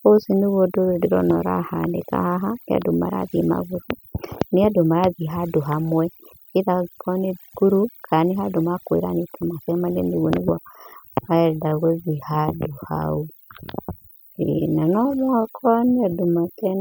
Ũcio nĩguo ũndũ ũrĩa ndĩrona ũrahanĩka haha. Nĩ andũ marathiĩ magũrũ. Nĩ andũ marathiĩ handũ hamwe, eitha angĩkorwo nĩ thukuru kana nĩ handũ mekwiranĩte macemanie rĩu nigũo marenda guthiĩ handũ hau. Ĩi na no makorwo nĩ andũ matarĩ